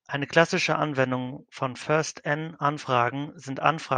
Eine klassische Anwendung von First-N-Anfragen sind Anfragen